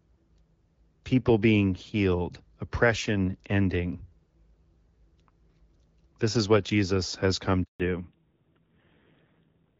people being healed, oppression ending. This is what Jesus has come do.